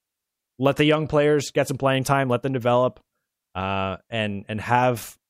let the young players get some playing time, let them develop, uh, and and have